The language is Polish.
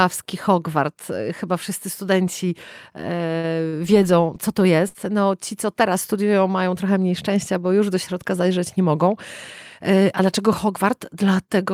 wrocławski Hogwart. E, chyba wszyscy studenci e, wiedzą, co to jest. No, ci, co teraz studiują, mają trochę mniej szczęścia, bo już do środka zajrzeć nie mogą. E, a dlaczego Hogwart? Dlatego,